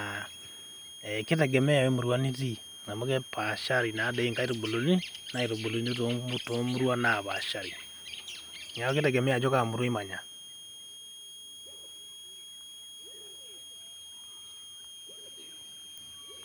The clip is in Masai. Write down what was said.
keitegemea anaa emurua nitii amu kepashaa naa nkaitubulini naitubuluni tomuraishi napashari ,neaku kitegemea ajo kaa murua imanya.